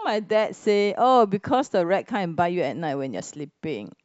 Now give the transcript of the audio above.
my dad say oh because the rat come and bite you at night while you are sleeping